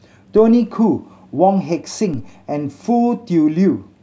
Tony Khoo Wong Heck Sing and Foo Tui Liew